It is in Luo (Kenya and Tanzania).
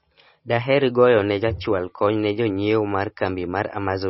daher goyone ja chwal kony ne jonyiewo mar kambi mar amazon